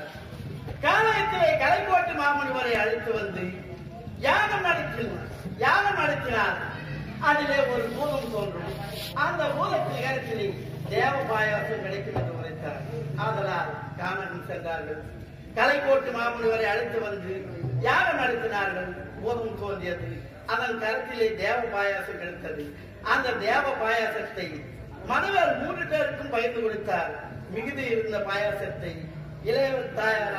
காலத்திலே கலைக்கோட்டு மாமுனிவரை அழைத்து வந்து யாகம் நடத்தினார் யாகம் நடத்தினார் அதிலே ஒரு பூதம் தோன்றும் அந்த பூதத்தில் நேரத்தில் தேவ பாயாசம் கிடைக்கும் என்று உரைத்தார் ஆதலால் காணகம் சென்றார்கள் கலைக்கோட்டு மாமுனிவரை அழைத்து வந்து யாகம் நடத்தினார்கள் பூதம் தோன்றியது அதன் கருத்திலே தேவ பாயாசம் கிடைத்தது அந்த தேவ பாயாசத்தை மனிதர் மூன்று பேருக்கும் பகிர்ந்து கொடுத்தார் மிகுதி இருந்த பாயாசத்தை இளைய தாயாராக